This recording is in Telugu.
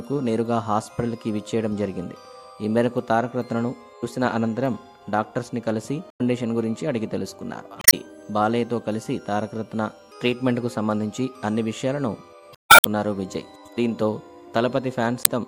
నేరుగా హాస్పిటల్కి విచ్చేయడం జరిగింది ఈ మేరకు తారకరత్నను చూసిన అనంతరం డాక్టర్స్ని కలిసి కండిషన్ గురించి అడిగి తెలుసుకున్నారు బాలయ్యతో కలిసి తారకరత్న ట్రీట్మెంట్కు సంబంధించి అన్ని విషయాలను తెలుసుకున్నారు విజయ్ దీంతో తలపతి ఫ్యాన్స్ సైతం